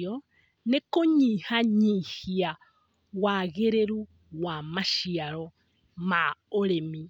nĩ kũnyihanyihia wagĩrĩru wa maciaro ma ũrĩmi